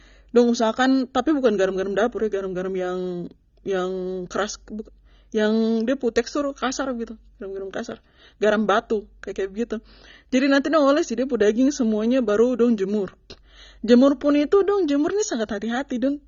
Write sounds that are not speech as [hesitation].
dong usahakan tapi bukan garam garam dapur [hesitation] garam garam yang keras begitu yang de pu tekstur kasar begitu garam garam kasar garam batu kaya kaya begitu jadi nanti dong oles di de pu daging semuannya baru baru dong jemur jemur pun itu dong jemur ni sangat hati hati dong